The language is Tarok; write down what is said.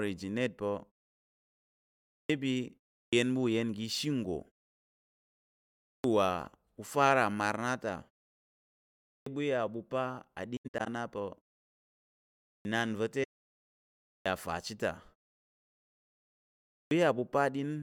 originate pa̱ maybe uyen ɓu uyen ugəshi nggo wa u fara mar ta te ɓu iya pa aɗin na. pa̱ inan va̱ ta yà fa chit ta iya ɓu pa aɗin